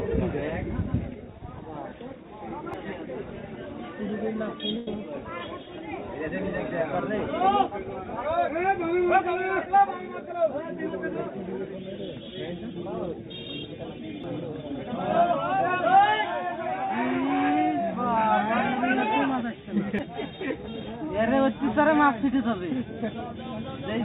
আছে এরে অত্যাচারে মাছ ছিটে যাবে যেই